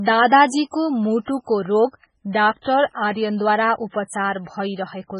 दादाजीको मुटुको रोग डाक्टर आर्यनद्वारा उपचार भइरहेको